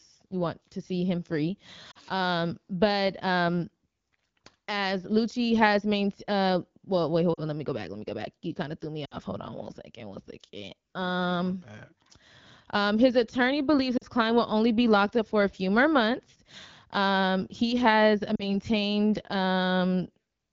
this. We want to see him free. Um, but um, as Lucci has main, uh, well, wait, hold on. Let me go back. Let me go back. You kind of threw me Hold on one second. One second. Um, um, his attorney believes his client will only be locked up for a few more months. Um, he has maintained um,